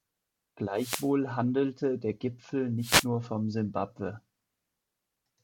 Gleichwohl handelte der Gipfel nicht nur von Simbabwe.